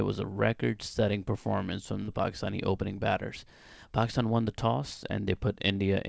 was a record setting performance from the Pakistani opening batters. Pakistan won the toss and they put India